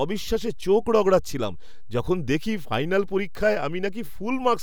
অবিশ্বাসে চোখ রগড়াচ্ছিলাম, যখন দেখি ফাইনাল পরীক্ষায় আমি নাকি ফুল মার্কস